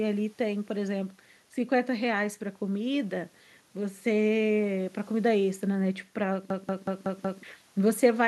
ali tem, por exemplo, 50 reais para comida, você, para comida extra, né? Tipo, para você